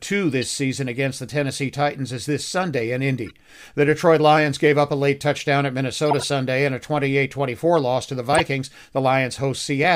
two this season against the Tennessee Titans is this Sunday in Indy. The Detroit Lions gave up a late touchdown at Minnesota Sunday and a 28-24 loss to the Vikings. The Lions host Seattle